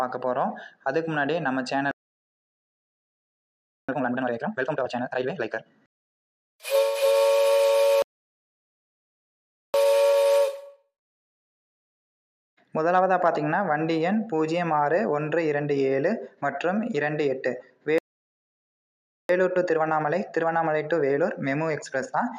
பார்க்க போகிறோம் அதுக்கு முன்னாடி நம்ம சேனலுக்கு உங்களை அன்புடன் வரவேற்கிறோம் welcome to our channel railway liker முதலாவதாக பார்த்தீங்கன்னா வண்டி எண் பூஜ்ஜியம் ஆறு ஒன்று இரண்டு ஏழு மற்றும் இரண்டு எட்டு Vellore to Tiruvannamalai Tiruvannamalai to Vellore MEMU express தான்